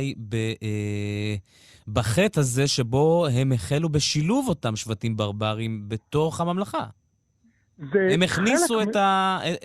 ב, אה, בחטא הזה שבו הם החלו בשילוב אותם שבטים ברברים בתוך הממלכה. הם הכניסו, חלק... את ה...